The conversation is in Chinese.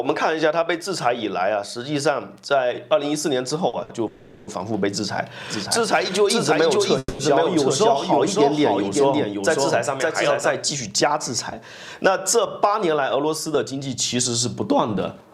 们看一下，它被制裁以来啊，实际上在二零一四年之后啊，就反复被制裁，制裁依旧一直没有撤销。有时候好一点点，有时候在制裁上面还要再继续加制裁。那这八年来，俄罗斯的经济其实是不断的